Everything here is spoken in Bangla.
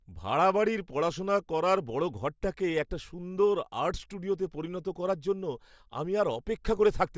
ভাড়া বাড়ির পড়াশোনার করার বড় ঘরটাকে একটা সুন্দর আর্ট স্টুডিওতে পরিণত করার জন্য আমি আর অপেক্ষা করে থাকতে